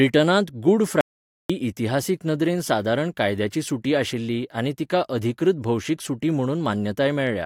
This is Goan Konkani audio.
ब्रिटनांत गुड फ्रायडे इतिहासीक नदरेन सादारण कायद्याची सुटी आशिल्ली आनी तिका अधिकृत भौशीक सुटी म्हणून मान्यताय मेळ्ळ्या.